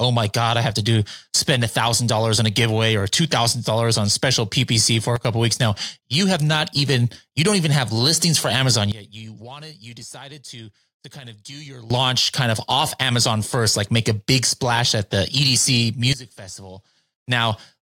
oh my God, I have to do spend a thousand dollars on a giveaway or two thousand dollars on special PPC for a couple weeks. Now, you have not even, you don't even have listings for Amazon yet. You wanted, you decided to to kind of do your launch kind of off Amazon first, like make a big splash at the EDC music festival. Now,